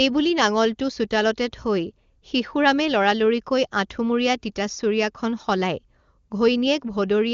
এইবুলি নাঙলটো চোতালতে থৈ শিশুৰামে লৰা লৰিকৈ আঁঠুমুৰীয়া তিতা চুৰিয়াখন সলাই ঘৈণীয়েক ভদৰীয়ে